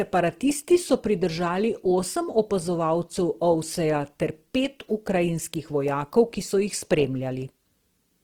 Separatisti so pridržali osem opazovalcev Ovseja ter pet ukrajinskih vojakov, ki so jih spremljali.